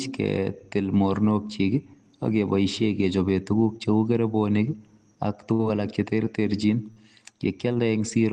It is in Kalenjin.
ketil mornokyik ak keboisiie kechoben tuguk cheu kerebonik ak tuguk alak che tereterchin, ye kyal en siro